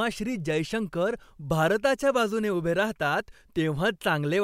श्री. जयशंकर भारताच्या बाजूने उभे राहतात, तेव्हा चांगले